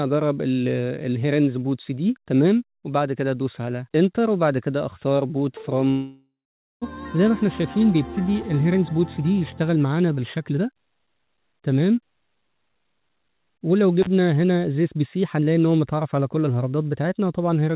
اجرب الهيرنز بوت سي دي تمام وبعد كده ادوس على انتر وبعد كده اختار بوت فروم زي ما احنا شايفين بيبتدي الهيرنس بوتس دي يشتغل معانا بالشكل ده تمام ولو جبنا هنا زيس بي سي هنلاقي ان هو متعرف على كل الهاردات بتاعتنا طبعا هيرنز